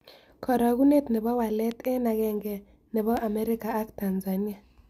Karagunet ne po walet eng' agenge ne po amerika ak tanzania